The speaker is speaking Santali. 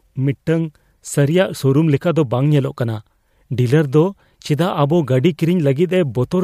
ᱢᱤᱫᱴᱟᱝ ᱥᱟᱹᱨᱤᱭᱟᱜ ᱥᱳᱨᱩᱢ ᱞᱮᱠᱟ ᱫᱚ ᱵᱟᱝ ᱧᱮᱞᱚᱜ ᱠᱟᱱᱟ ᱾ ᱰᱤᱞᱟᱨ ᱫᱚ ᱪᱮᱫᱟᱜ ᱟᱵᱚ ᱜᱟᱹᱰᱤ ᱠᱤᱨᱤᱧ ᱞᱟᱹᱜᱤᱫᱼᱮ ᱵᱚᱛᱚᱨ